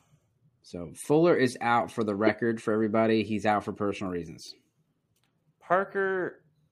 So Fuller is out for the record for everybody. He's out for personal reasons. Parker.